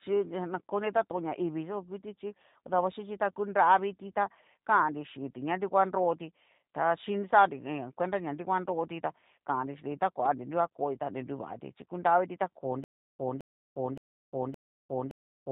Yu'u nakoni tantón ñaivii nguti chí, davaxhichi ta ku nravitita kannri chinti ña nunguan nroti ta xhini kanri cuenta ña nrunguan nrotita kannri xhínti ta kuanri nunguan koti tá ni nruvatí xhí kunraviti ta konri